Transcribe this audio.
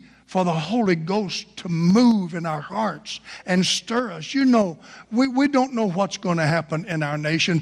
for the Holy Ghost to move in our hearts and stir us. You know, we, we don't know what's going to happen in our nation